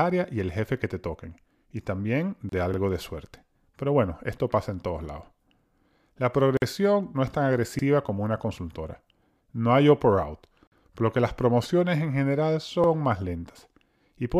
área y el jefe que te toquen, y también de algo de suerte. Pero bueno, esto pasa en todos lados. La progresión no es tan agresiva como una consultora. No hay up out, por lo que las promociones en general son más lentas. Y puede